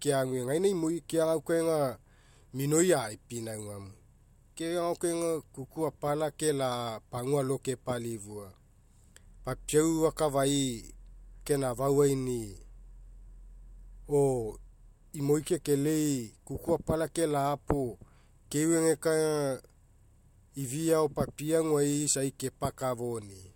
keague gaina imoi kekelei kuku apala kela'a puo keuegekae aga ifiaa papie aguai isa kepakafoni'i.